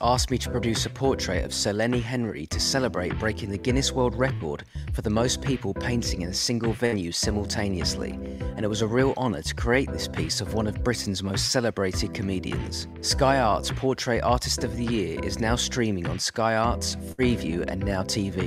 asked me to produce a portrait of Sir Lenny Henry to celebrate breaking the Guinness World Record for the most people painting in a single venue simultaneously, and it was a real honour to create this piece of one of Britain's most celebrated comedians. Sky Arts Portrait Artist of the Year is now streaming on Sky Arts, Freeview, and Now TV.